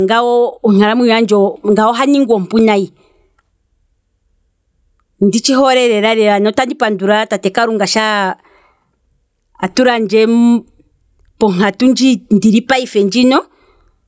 ngano oha ninga ompu nayi, onditshi hole lela nawa notandi pandula tate kalunga sha tulandje ponkatu mpa ndili payife ngino,